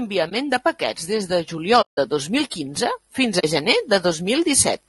d'enviament de paquets des de juliol de dos mil quinze fins a gener de dos mil disset.